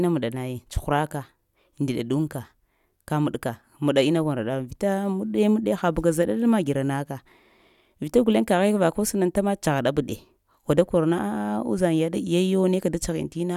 ina məɗanayiŋ, tsuhuraka ndiɗaɗuŋka, ka məɗka məɗa inunda məɗ aɗalo, vita məɗɗe-meɗ-ɗe ha bugunda zeɗaɗ ma gyarana ka, vita kaghe vakol sənaŋta ma tsaghaɗab ɗe gwa da korna a'a ah uzaŋya yayo neka da tsaghiŋ tina